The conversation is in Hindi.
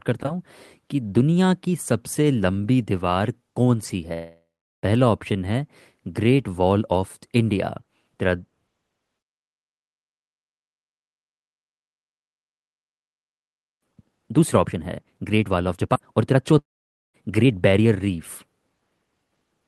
करता हूँ कि दुनिया की सबसे लंबी दीवार कौन सी है पहला ऑप्शन है ग्रेट वॉल ऑफ इंडिया तेरा दूसरा ऑप्शन है ग्रेट वॉल ऑफ जापान और तेरा चौथा ग्रेट बैरियर रीफ